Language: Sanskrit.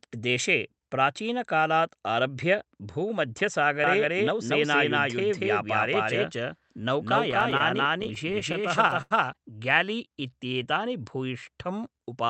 देशे प्राचीनकालात् आरभ्य भूमध्यसागरे नौसेनायुद्धे व्यापारे च नौकायानानि विशेषतः ग्याली इत्येतानि भूयिष्ठं